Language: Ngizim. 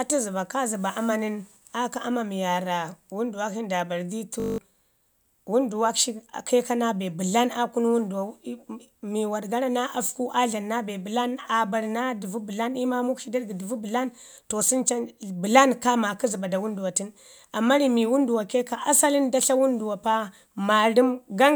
Atu zəba kaa zəba ama nən, aa ki ama waarra wənduwak shi nda bari di tu wənduwak shi kai ka naa be bəlan aa kunu wənduwau, miwaɗ gara naa afku aa dlama be bəlam, aa bari naa dəvu bəlam ii maamuk shi da dəgi dəvu bəlan. To sən can bəlar ka maaki jəba da wənduwa tən. Amma ri mi wənduwa kai ka asalin nda wənduwa po, of maarəm